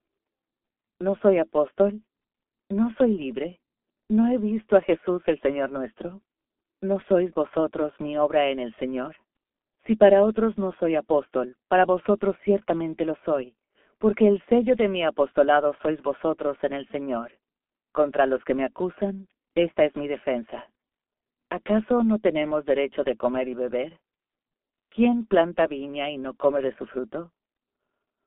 No soy apóstol, no soy libre, no he visto a Jesús el Señor nuestro. ¿No sois vosotros mi obra en el Señor? Si para otros no soy apóstol, para vosotros ciertamente lo soy, porque el sello de mi apostolado sois vosotros en el Señor. Contra los que me acusan, esta es mi defensa. ¿Acaso no tenemos derecho de comer y beber? ¿Quién planta viña y no come de su fruto?